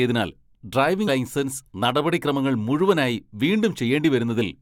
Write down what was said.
മാറിയതിനാൽ driving licence നടപടിക്രമങ്ങൾ മുഴുവനായി വീണ്ടും ചെയ്യേണ്ടിവരുന്നതിൽ